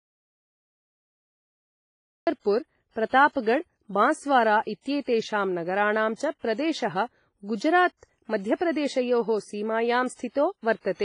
डूङ्गर्पुर, प्रतापगढ्, बाँसवारा इत्येतेषां नगराणां च प्रदेशः गुजरात मध्यप्रदेशयोः सीमायां स्थितो वर्तते।